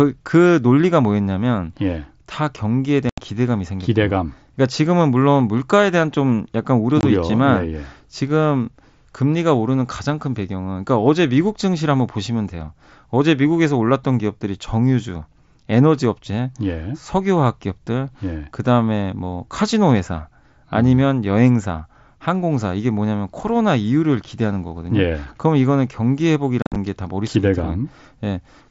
그 그 논리가 뭐였냐면 다 예. 경기에 대한 기대감이 생겼어요. 기대감. 그러니까 지금은 물론 물가에 대한 좀 약간 우려도 우려. 있지만 예, 예. 지금 금리가 오르는 가장 큰 배경은 그러니까 어제 미국 증시를 한번 보시면 돼요. 어제 미국에서 올랐던 기업들이 정유주, 에너지 업체, 예. 석유화학 기업들, 예. 그다음에 뭐 카지노 회사 아니면 음. 여행사, 항공사 이게 뭐냐면 코로나 이후를 기대하는 거거든요. 예. 그럼 이거는 경기 회복이라는 게 다 머릿속에 기대감. 예.